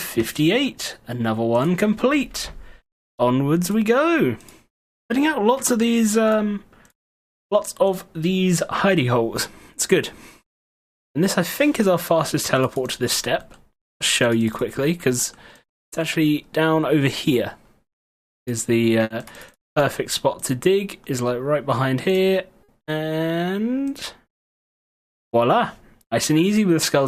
58. Another one complete. Onwards we go. Putting out lots of these, um, lots of these hidey holes. It's good. And this, I think, is our fastest teleport to this step show you quickly because it's actually down over here is the uh, perfect spot to dig is like right behind here and voila nice and easy with a skull